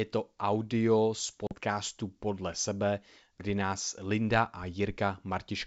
to audio z podcastu Podle sebe, kdy nás Linda a Jirka Martiškovi